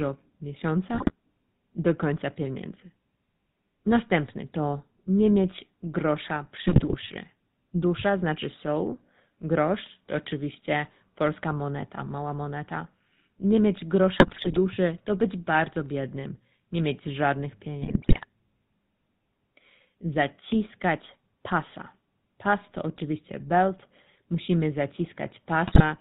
miesiąca do końca pieniędzy. Następny to nie mieć grosza przy duszy. Dusza znaczy soul, grosz to oczywiście polska moneta, mała moneta. Nie mieć grosza przy duszy to być bardzo biednym, nie mieć żadnych pieniędzy zaciskać pasa. Pas to oczywiście belt. Musimy zaciskać pasa